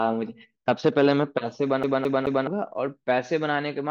मुझे सबसे पहले मैं पैसे बनाऊंगा और पैसे बनाने के बाद